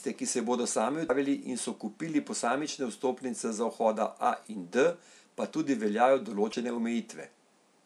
ki se bodo sami odpravili in so kupili posamične vstopnice za vhoda A in D, pa tudi veljajo določene omejitve.